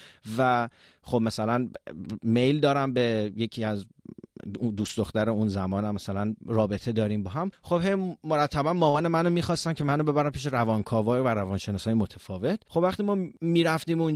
و خب مثلا میل دارم به یکی از دوست دختر اون زمان مثلا رابطه داریم با هم خب هم مرتبا مامان منو میخواستن که منو ببرن پیش روانکاوا و روانشناسای متفاوت خب وقتی ما میرفتیم